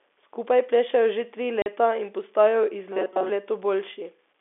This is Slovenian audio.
Skupaj plešejo že tri leta in postajajo iz leta v leto boljši.